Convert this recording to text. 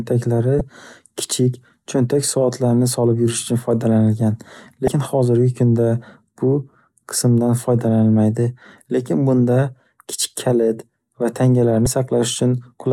cho’ntaklari kichik cho’ntak soatlarni solib yurish uchun foydalanilgan. Lekin hozirgi kunda bu qismdan foydalanilmaydi. Lekin bunda kichik kalit va tangalarni saqlash uchun